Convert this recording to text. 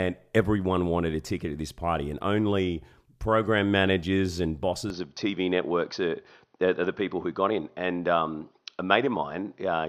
everyone wanted a ticket to this party, and only program managers and bosses of TV networks are, are the people who got in. And um, a mate of mine, uh,